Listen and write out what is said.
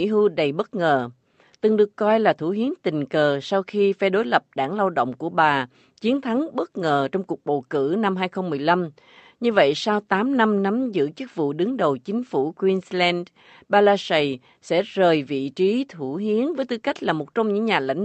hưu đầy bất ngờ từng được coi là thủ hiến tình cờ sau khi phe đối lập đảng lao động của bà chiến thắng bất ngờ trong cuộc bầu cử năm 2015. Như vậy, sau 8 năm nắm giữ chức vụ đứng đầu chính phủ Queensland, Balashei sẽ rời vị trí thủ hiến với tư cách là một trong những nhà lãnh